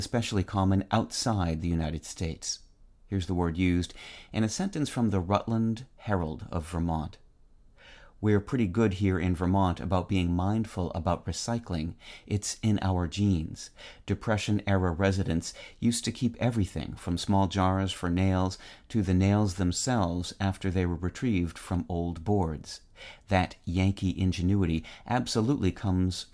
especially common outside the United States. Here's the word used in a sentence from the Rutland Herald of Vermont. We're pretty good here in Vermont about being mindful about recycling. It's in our genes. Depression era residents used to keep everything from small jars for nails to the nails themselves after they were retrieved from old boards. That Yankee ingenuity absolutely comes